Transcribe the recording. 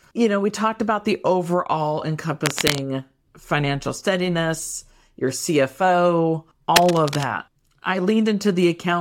you know, we talked about the overall encompassing financial steadiness, your CFO, all of that. I leaned into the